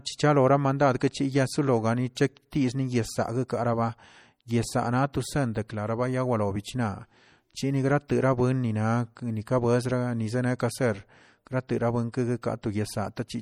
chicholora mandadke yiyasonoganok chiktektik niyesague karaba yisana tosen declara yawaroo bichna, chini gratera buenni nak nikebrowesna nizene kaser gratera wen kegueka yesaa tachicho